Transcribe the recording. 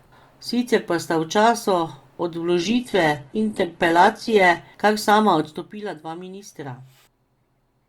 Sicer pa sta v času od vložitve interpelacije kar sama odstopila dva ministra.